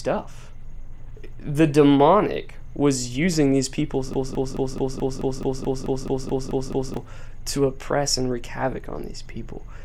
stuff. The demonic was using these people's to oppress and wreak havoc on these people.